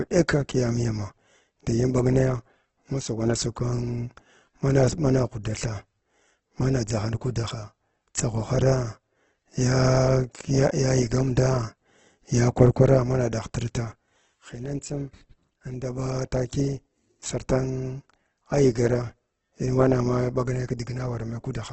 ɗekka kiyamiyama digi inɓag naya masagnina sagw kin mana sag, mana ghuda thing mana dʒahant kudaha tsaghwa hara, yaa kiga yayigamda ya kww kirka aɗahtrita. Hinan tsim inda ɓaa takiyi sartann yoogara in wana ma ɓag nayi kidigina awara mayi kudalia